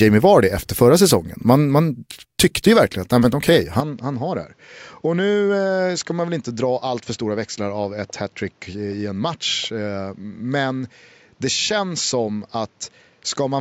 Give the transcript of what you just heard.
Jamie Vardy efter förra säsongen. Man, man tyckte ju verkligen att äh, okej, okay, han, han har det här. Och nu eh, ska man väl inte dra allt för stora växlar av ett hattrick i en match, eh, men det känns som att ska man